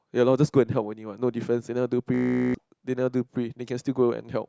ya lor just go and help only what no difference and I'm do pre didn't I do pre they can still go and help